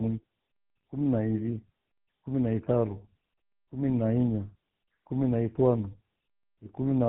imwi, lkumi na ivi, ikumi na itharu, ikumi na inya, ikumi na ithwanu, ikumi na